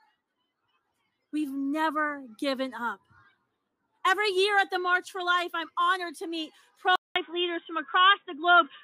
We've never given up. Every year at the March for Life, I'm honored to meet pro life leaders from across the globe